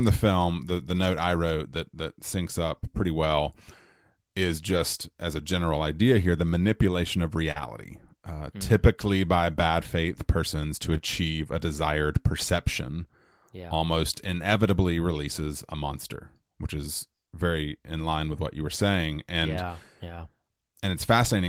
the film the the note I wrote that that syncs up pretty well is just as a general idea here the manipulation of reality uh, mm. typically by bad faith persons to achieve a desired perception yeah. almost inevitably releases a monster which is very in line with what you were saying and yeah yeah and it's fascinating